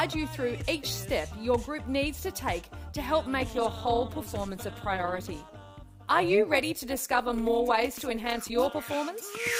you through each step your group needs to take to help make your whole performance a priority. Are you ready to discover more ways to enhance your performance?